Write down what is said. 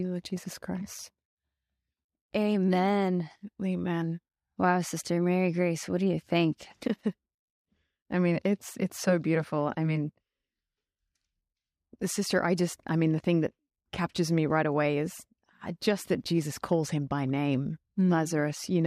you, Lord Jesus Christ. Amen. Amen. Wow, Sister Mary Grace, what do you think? I mean, it's it's so beautiful. I mean, sister, I just, I mean, the thing that captures me right away is uh, just that Jesus calls him by name, mm. Lazarus. You